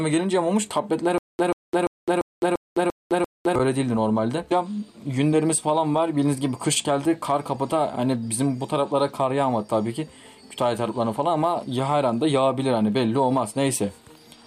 gelince olmuş. Tabletlere böyle değildi normalde. Ya günlerimiz falan var. Bildiğiniz gibi kış geldi. Kar kapata. hani bizim bu taraflara kar yağmadı tabii ki. Kütahya taraflarına falan ama ya her anda yağabilir hani belli olmaz. Neyse.